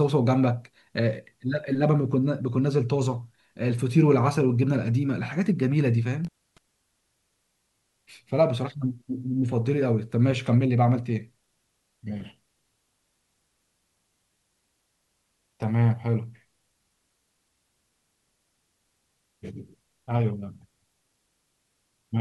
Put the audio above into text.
بصوصو جنبك آه، الل- اللبن بيكون بيكون نازل طازه آه، الفطير والعسل والجبنه القديمه الحاجات الجميله دي فاهم فلا بصراحه من من مفضلي قوي طب ماشي كمل لي بقى عملت ايه ماشي تمام حلو ايوه